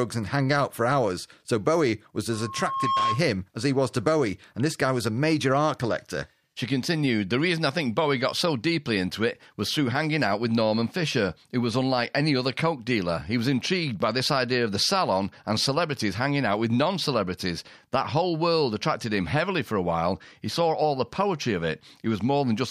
and hang out for hours. So Bowie was as attracted by him as he was to Bowie, and this guy was a major art collector. She continued, The reason I think Bowie got so deeply into it was through hanging out with Norman Fisher, who was unlike any other Coke dealer. He was intrigued by this idea of the salon and celebrities hanging out with non celebrities. That whole world attracted him heavily for a while. He saw all the poetry of it. It was more than just